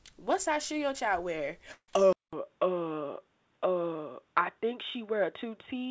what size shoe your child wear? Uh, uh, uh, I think she wear a two T in